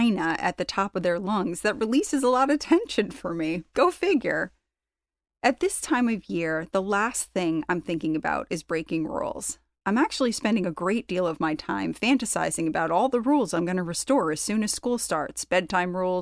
at the top of their lungs that releases a lot of tension for me. Go figure. At this time of year, the last thing I'm thinking about is breaking rules. I'm actually spending a great deal of my time fantasizing about all the rules I'm going to restore as soon as school starts bedtime rules,